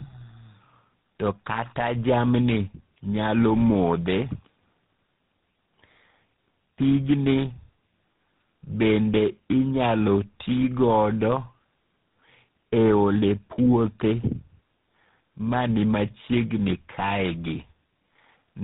to kata jamni nyalo mothe, pigni bende inyalo ti godo e ole puothe mani machiegni kaegi